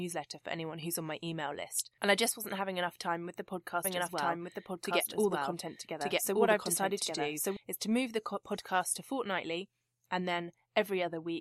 newsletter for anyone who's on my email list. And I just wasn't having enough time with the podcast as well to get all the content together. So what I've decided to do is to move the podcast to fortnightly and then every other week